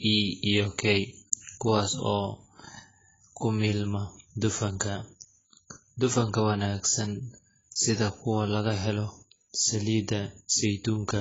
E, iyo K, kuwaas oo ku milma dufanka. Dufanka wanaagsan sida kuwa laga helo saliidda saytuunka,